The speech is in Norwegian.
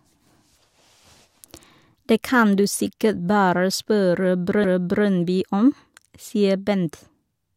Det kan du sikkert bare spørre Brøndby om, sier Bent.